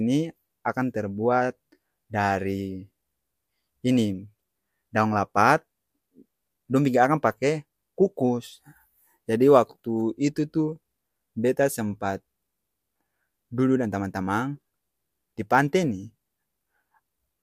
ini akang terbuat dari, ini daong lapat, dong biking akang pake, kukus, jadi waktu itu tu, beta sempat, dudu dan tamang-tamang di pante ni,